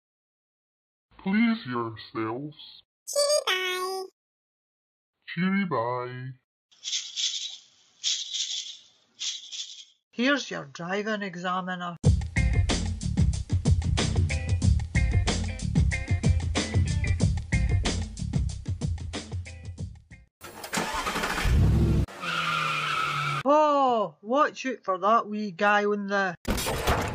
Please yourselves. Cheery bye. Cheery bye. Here's your driving examiner. watch out for that wee guy on the...